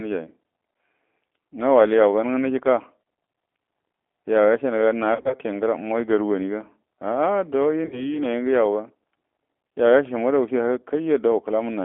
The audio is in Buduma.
nəjay ngwə walie yaugan ngwə nəjəka, yəcəa nəga na gake muyay garuə ganiga, dow yeni yeniengə yau ga yau yacəanie marə wucəka kayu dow wukəla mənnan